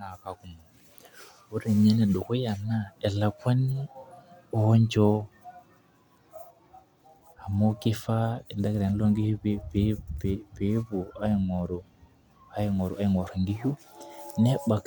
naa, ore ninye ene dukuya naa elakuani oo nchoo, amu kifaa ildakitarini loo nkishu peepuo, aing'or nkishu, nebak